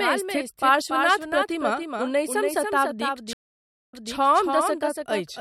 हालमे स्थित पार्श्वनाथ प्रतिमा उन्नीसवी शताब्दीक छअम दशकक अछि।